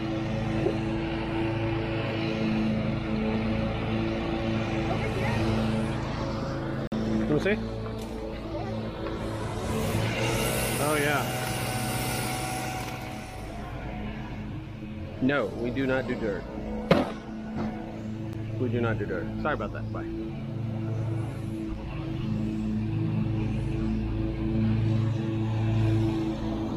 see? Oh, yeah. No, we do not do dirt. We do not do dirt. Sorry about that. Bye.